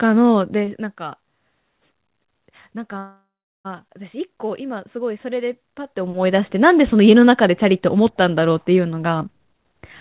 の、で、なんか、なんか、私一個今すごいそれでパッて思い出して、なんでその家の中でチャリって思ったんだろうっていうのが、